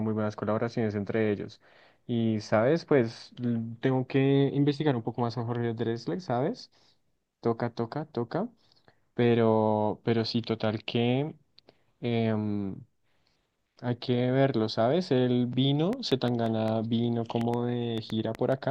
muy buenas colaboraciones entre ellos. Y, ¿sabes? Pues l- tengo que investigar un poco más a Jorge Drexler, ¿sabes? Toca, toca, toca. Pero, pero sí, total que em, hay que verlo, ¿sabes? Él vino, se Zetangana vino como de gira por acá.